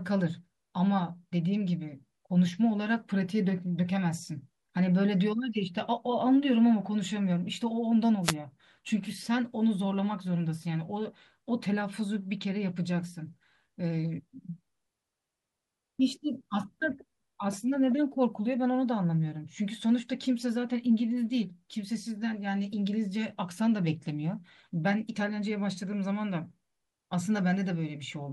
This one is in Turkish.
kalır. Ama dediğim gibi konuşma olarak pratiğe dök- dökemezsin. Hani böyle diyorlar ki işte "A- o, anlıyorum ama konuşamıyorum. İşte o ondan oluyor. Çünkü sen onu zorlamak zorundasın. Yani o o telaffuzu bir kere yapacaksın. İşte aslında, aslında neden korkuluyor ben onu da anlamıyorum. Çünkü sonuçta kimse zaten İngiliz değil. Kimse sizden yani İngilizce aksan da beklemiyor. Ben İtalyanca'ya başladığım zaman da aslında bende de böyle bir şey